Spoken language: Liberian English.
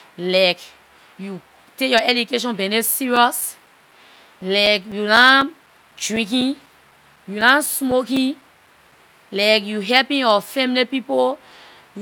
like you take yor education bisnay serious, like you nah drinking, you nah smoking, like you helping yor family people, you